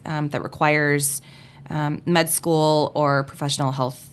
um, that requires um, med school or professional health